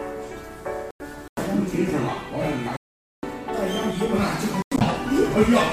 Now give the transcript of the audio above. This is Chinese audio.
你嘛？我让你看一就就哎呀，